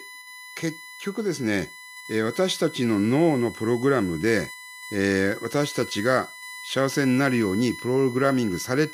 結局ですね、えー、私たちの脳のプログラムで、えー、私たちが幸せになるようにプログラミングされ